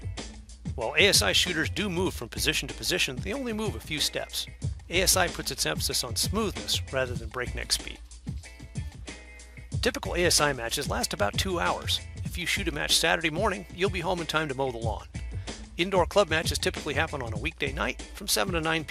While ASI shooters do move from position to position, they only move a few steps. ASI puts its emphasis on smoothness rather than breakneck speed. Typical ASI matches last about two hours. If you shoot a match Saturday morning, you'll be home in time to mow the lawn. Indoor club matches typically happen on a weekday night from 7 to 9